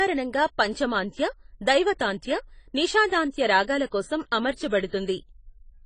సాధారణంగా పంచమాంత్య, దైవతాంత్య, నిషాదాంత్య రాగాల కోసం అమర్చబడుతుంది.